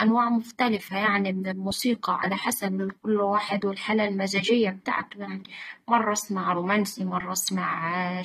أنواع مختلفة يعني من الموسيقى على حسب كل واحد والحالة المزاجية بتاعته يعني. مرة أسمع رومانسي مرة أسمع